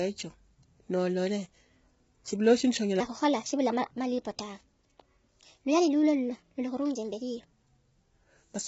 echo nolole, sibulao sindu syo onyala khukhola shibula ma malipo tawe. Luyali lulwo lulwo lulakhurunga imbeli hiyo,